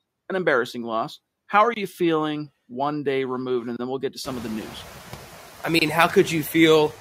an embarrassing loss. How are you feeling one day removed? And then we'll get to some of the news. I mean, how could you feel